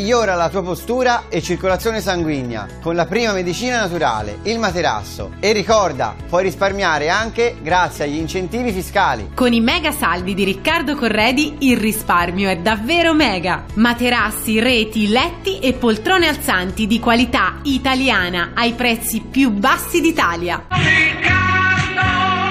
Migliora la tua postura e circolazione sanguigna con la prima medicina naturale, il materasso. E ricorda, puoi risparmiare anche grazie agli incentivi fiscali. Con i mega saldi di Riccardo Corredi il risparmio è davvero mega. Materassi, reti, letti e poltrone alzanti di qualità italiana ai prezzi più bassi d'Italia.